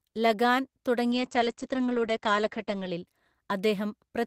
ലഗാൻ തുടങ്ങിയ ചലച്ചിത്രങ്ങളുടെ കാലഘട്ടങ്ങളിൽ അദ്ദേഹം